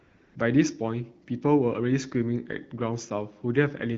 by this point people were already screaming at ground staff who have anything